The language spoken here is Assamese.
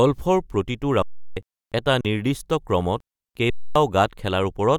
গল্ফৰ প্ৰতিটো এটা নিৰ্দিষ্ট ক্ৰমত কেইবাটাও গাঁত খেলাৰ ওপৰত